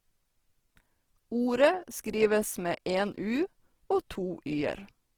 Ordet skrives med én "u" og to "y"-er.